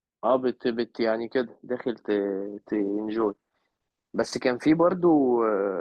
اه بت بت يعني كده داخل ت تنجوي بس كان في برضو آه،